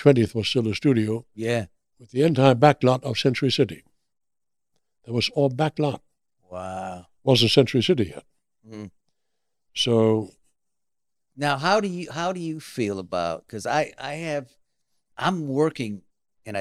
20th was still a studio. Yeah. With the entire backlot of Century City. there was all backlot. Wow. Wasn't Century City yet. Mm. So. Now, how do you how do you feel about? Because I I have, I'm working, and I